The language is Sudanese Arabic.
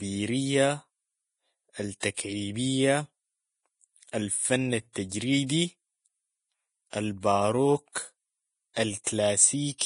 التعبيرية، التكعيبية، الفن التجريدي، الباروك، الكلاسيكي،